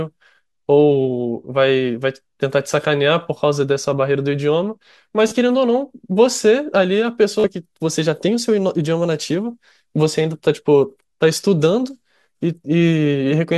ou vai, vai tentar te sacanear por causa dessa barreira do idioma. Mas querendo ou não, você ali, é a pessoa que você já tem o seu ino- idioma nativo, você ainda tá, tipo, tá estudando e, e, reconhecendo